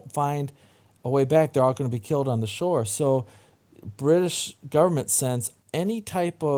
find a way back, they're all going to be killed on the shore. So, British government sends any type